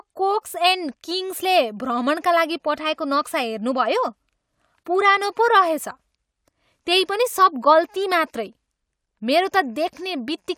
Cokes and Kingsley भ्रमणका लागि पठाएको नक्सा हेर्नुभयो? पुरानो पो रहेछ। त्यै पनि सब गल्ती मात्रै! मेरो त देख्ने बित्तिकै